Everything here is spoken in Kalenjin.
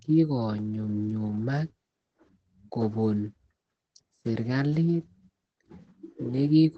kikonyumnyumak kobuna serkalit